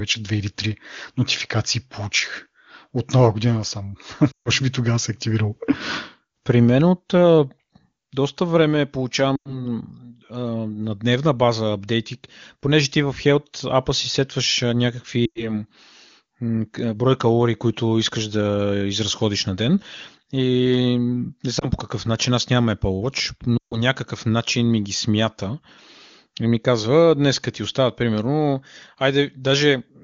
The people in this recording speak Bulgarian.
вече две или три нотификации получих. От нова година съм. Може би тогава се е активирал. При мен от доста време получавам а, на дневна база апдейти, понеже ти в Health апа си сетваш някакви брой калории, които искаш да изразходиш на ден. И не знам по какъв начин, аз нямам Apple Watch, но някакъв начин ми ги смята. И ми казва, днеска ти остават, примерно, айде, даже